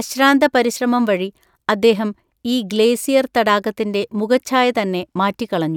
അശ്രാന്ത പരിശ്രമം വഴി അദ്ദേഹം ഈ ഗ്ലേസിയർ തടാകത്തിന്റെ മുഖഛായതന്നെ മാറ്റിക്കളഞ്ഞു.